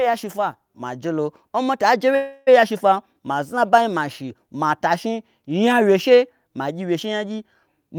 yashi fwa majelo. nmita jewye yashi fwam ma zna ɓanyi ma yashi ma ta ashni nya wye she ma gyinyagyi